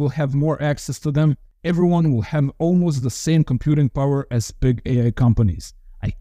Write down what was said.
will have more access to them, everyone will have almost the same computing power as big AI companies. I